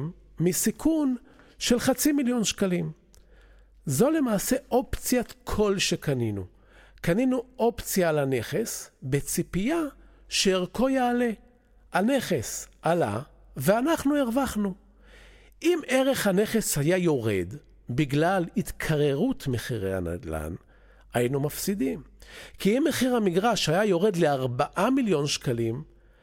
מסיכון של חצי מיליון שקלים. זו למעשה אופציית קול שקנינו. קנינו אופציה על הנכס בציפייה שערכו יעלה. הנכס עלה ואנחנו הרווחנו. אם ערך הנכס היה יורד בגלל התקררות מחירי הנדל"ן, היינו מפסידים. כי אם מחיר המגרש היה יורד ל-4 מיליון שקלים,